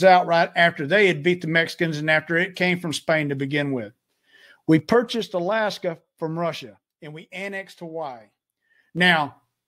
outright after they had beat the Mexicans and after it came from Spain to begin with. We purchased Alaska from Russia and we annexed Hawaii. Now,